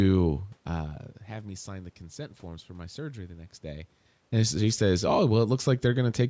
to uh, have me sign the consent forms for my surgery the next day. And she says, "Oh, well, it looks like they're going to take